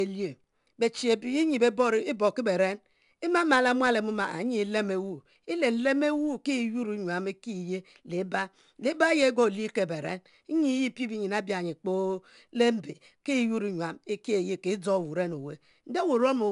belie, bechi ebeyi e'bon ki beren, e'mama le mual e'mom a’ a nyi e'lemo wu e'lem lem e'wu ki yur e'yuam le wuye, li baye eguo lie e'ka bererem nyi ye e'pie kpo le mbe, ki yur nyuam ki dzo wuren oweh nde